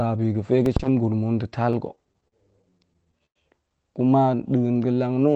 ga biga̱fe ga̱shin gurum tong da̱ tal ga̱. Kuma nda̱n hen ga̱